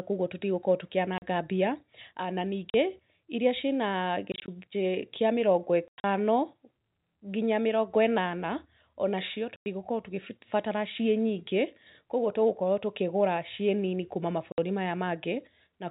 kũguo tũtigũkorwo tũkĩananga mbia. Na ningĩ, iria ciĩna gĩcunjĩ kĩa mĩrongo ĩtano nginya mĩrongo ĩnana, ona cio tũtigũkorwo tũgĩcibatara ciĩ nyingĩ, kũguo tũgũkorwo tũgĩcigũra ciĩ nini kuuma mabũrũri maya mangĩ, na